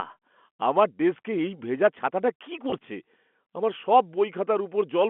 আমার ডেস্কে এই ভেজা ছাতাটা কী করছে? আমার সব বইখাতার উপর জল